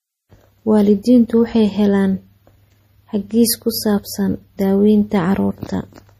Waalidiintu waxay helaan hagis ku saabsan daawaynta carruurta.